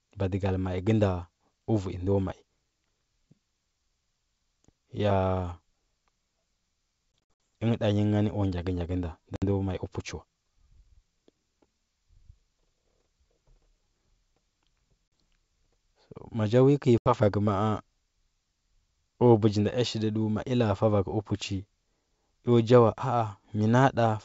badigal mai ngə nda ə vui ndo mai ya əngə da nyi ngam o gyakə gyakə nda da ndo mai tpuchi wa ma ja wi kəi fufag ma. a o bəji nda ea shi dədəu ma ea la, a fafag opuschi eo jawa mə nan da